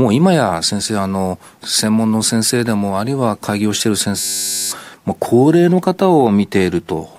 もう今や先生あの専門の先生でもあるいは開業している先もう高齢の方を見ていると